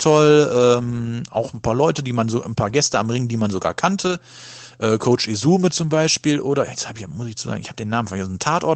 toll, ähm, auch ein paar Leute, die man so, ein paar Gäste am Ring, die man sogar kannte. Äh, Coach Izume zum Beispiel oder jetzt habe ich, muss ich zu sagen, ich habe den Namen vergessen,